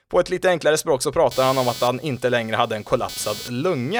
på ett lite enklare språk så pratade han om att han inte längre hade en kollapsad lunga.